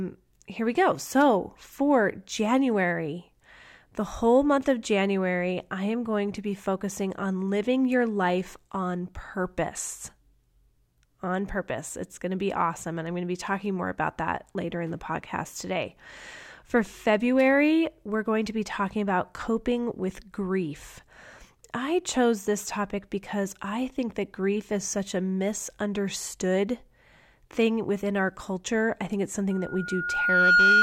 here we go. So for January, the whole month of January, I am going to be focusing on living your life on purpose on purpose. It's going to be awesome. And I'm going to be talking more about that later in the podcast today. For February, we're going to be talking about coping with grief. I chose this topic because I think that grief is such a misunderstood thing within our culture. I think it's something that we do terribly,